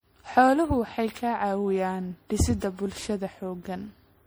Xooluhu waxay ka caawiyaan dhisidda bulsho xooggan.